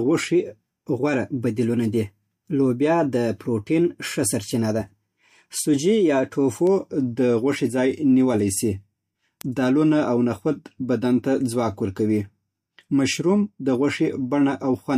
غوښې غوره بدیلونه دي. لوبیا د پروټین ښه سرچینه ده. سوجي یا ټوفو د غوښې ځای نیولی شي. دالونه او نخود بدن ته ځواک ورکوي. مشروم د غوښې بڼه او خوند